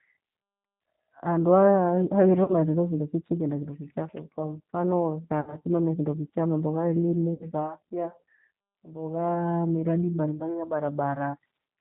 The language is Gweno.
handu haghireho maendeleo vindo vichigenda, findo kicha fyo kwa mfano vasimamia kindo kicha mambo gha elimu, gha afya, mambo gha miradi mbalimbali ya barabara